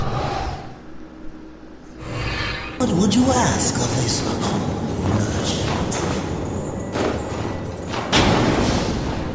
would you ask of his